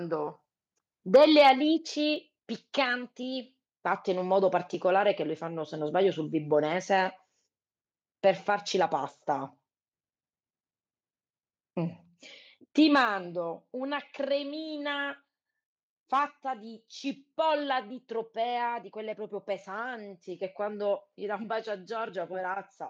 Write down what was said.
mando delle alici piccanti, fatte in un modo particolare che le fanno, se non sbaglio, sul Vibonese, per farci la pasta. Mm. Ti mando una cremina fatta di cipolla di tropea, di quelle proprio pesanti, che quando gli dà un bacio a Giorgia, poverazza,